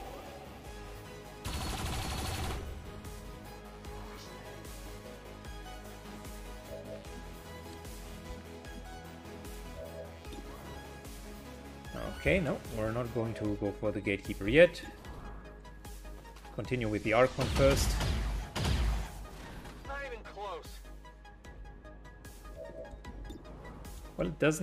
Okay, no, we're not going to go for the Gatekeeper yet. Continue with the Archon first. Not even close. Well, it doesn't